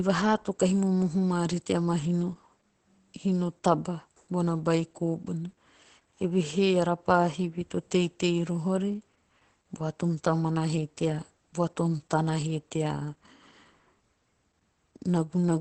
vaha to kahi momohu maari tea ma hino. taba bona beiko bona. Eve he eara pa hivi. to teitei roho ori bua tea nagunagu